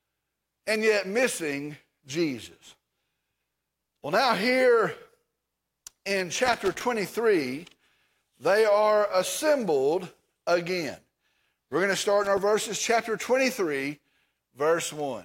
and yet missing Jesus. Well, now, here in chapter 23, they are assembled again. We're going to start in our verses, chapter 23, verse 1.